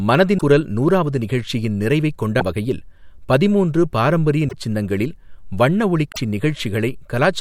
மனதின் குரல் நூறாவது நிகழ்ச்சியின் நிறைவைக் கொண்டாடும் வகையில் பதிமூன்று பாரம்பரிய சின்னங்களில் வண்ண ஒளிக் காட்சி நிகழ்ச்சிகளை கலாச்சார